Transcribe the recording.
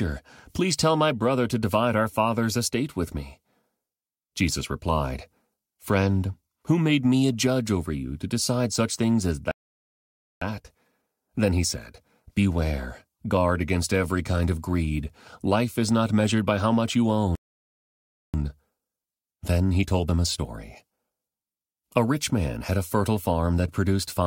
please tell my brother to divide our father's estate with me. Jesus replied, Friend, who made me a judge over you to decide such things as that? Then he said, Beware, guard against every kind of greed. Life is not measured by how much you own. Then he told them a story. A rich man had a fertile farm that produced